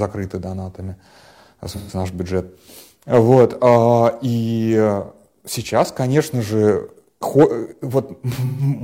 закрыты донатами, в смысле наш бюджет. Вот, а, и сейчас, конечно же, вот